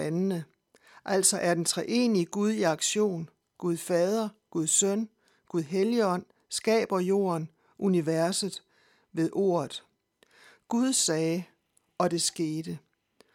vandene. Altså er den treenige Gud i aktion. Gud Fader, Gud Søn, Gud Helligånd skaber jorden, universet ved ordet. Gud sagde, og det skete.